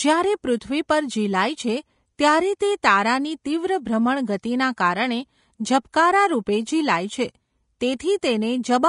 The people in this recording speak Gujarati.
જ્યારે પૃથ્વી પર ઝીલાય છે ત્યારે તે તારાની તીવ્ર ભ્રમણ ગતિના કારણે, ઝબકારા રૂપે ઝીલાય છે, તેથી તેને